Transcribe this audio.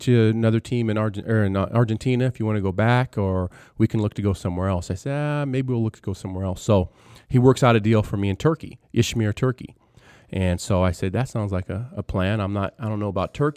you another team in, Argent- er, in Argentina if you want to go back, or we can look to go somewhere else. I said, ah, maybe we'll look to go somewhere else. So he works out a deal for me in Turkey, Izmir, Turkey. And so I said, that sounds like a, a plan. I'm not, I don't know about Turkey,